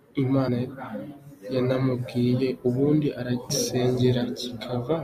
Imana yanamubwiye ubundi uragisengera kikavaho.